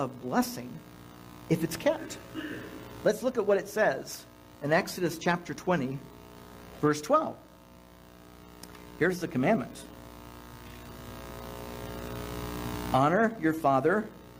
of blessing if it's kept. Let's look at what it says in Exodus chapter 20, verse 12. Here's the commandment Honor your father